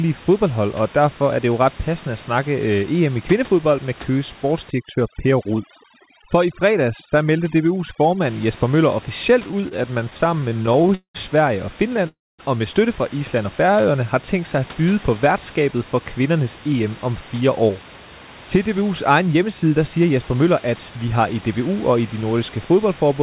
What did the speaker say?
fodboldhold, og derfor er det jo ret passende at snakke øh, EM i kvindefodbold med Køges sportsdirektør Per Rud. For i fredags, der meldte DBU's formand Jesper Møller officielt ud, at man sammen med Norge, Sverige og Finland og med støtte fra Island og Færøerne har tænkt sig at byde på værtskabet for kvindernes EM om fire år. Til DBU's egen hjemmeside, der siger Jesper Møller, at vi har i DBU og i de nordiske fodboldforbund